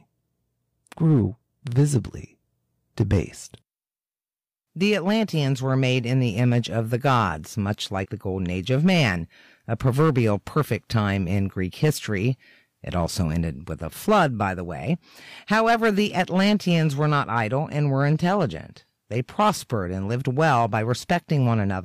grew visibly debased. The Atlanteans were made in the image of the gods, much like the Golden Age of Man, a proverbial perfect time in Greek history. It also ended with a flood, by the way. However, the Atlanteans were not idle and were intelligent. They prospered and lived well by respecting one another